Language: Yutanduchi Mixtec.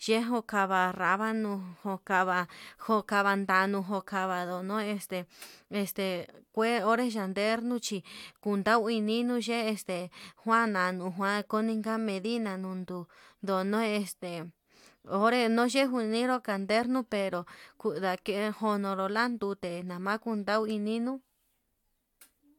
yenguu kava ravano jokava ndanuu jokava ndano no este este kue onre yander nuchi kundau ini nuyee este njuan nanu njuan koni jamedina nunduu ndono este onré, noche'e kuniro kanderno pero kuu ndaken jonoro landute nama kundai inino'o.